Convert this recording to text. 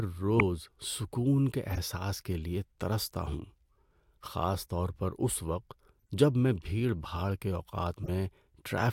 روز سکون کے احساس کے لیے ترستا ہوں، خاص طور پر اس وقت جب میں بھیڑ بھاڑ کے اوقات میں ٹریفک